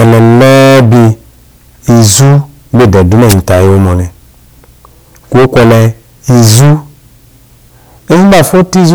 ele lebi izu gba eco eduma enitaiyi iwomoele kuwo kwɔle izu ezubafo